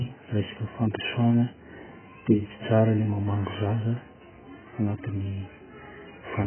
resaka fandrosoana dia tsy tsara ilay mamango zaza agnatin'ny